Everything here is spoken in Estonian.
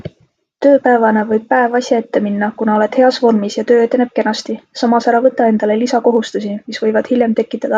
Tööpäevana võib päev asja ette minna, kuna oled heas vormis ja töö edeneb kenasti, samas ära võta endale lisakohustusi, mis võivad hiljem tekitada